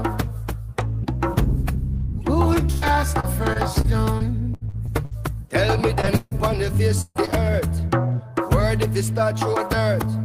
they start throw dirt.